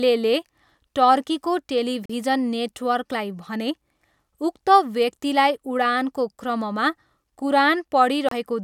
केलेले टर्कीको टेलिभिजन नेटवर्कलाई भने, उक्त व्यक्तिलाई उडानको क्रममा कुरान पढिरहेको